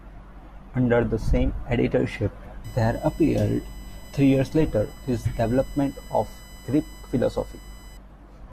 Under the same editorship there appeared, three years later, his "Development of Greek Philosophy".